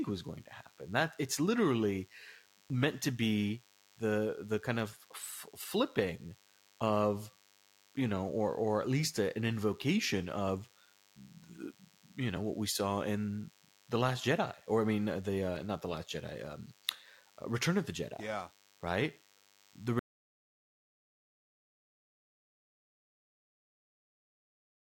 was going to happen? That it's literally meant to be the the kind of f- flipping of you know or or at least a, an invocation of the, you know what we saw in the last jedi or i mean uh, the uh, not the last jedi um uh, return of the jedi yeah right the